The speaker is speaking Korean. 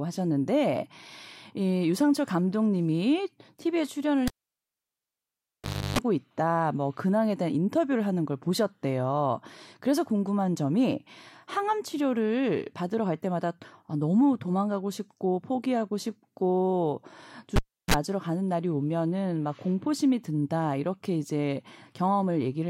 하셨는데 이 유상철 감독님이 TV에 출연을 하고 있다. 뭐 근황에 대한 인터뷰를 하는 걸 보셨대요. 그래서 궁금한 점이 항암 치료를 받으러 갈 때마다 아, 너무 도망가고 싶고 포기하고 싶고 맞으러 가는 날이 오면은 막 공포심이 든다 이렇게 이제 경험을 얘기를